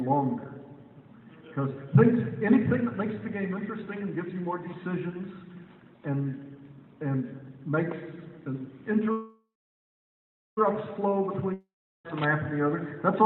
longer. Because anything that makes the game interesting and gives you more decisions and, and makes and interrupts flow between the map and the other. That's